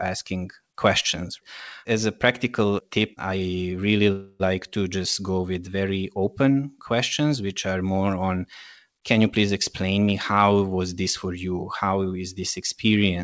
asking questions as a practical tip i really like to just go with very open questions which are more on can you please explain me how was this for you how is this experience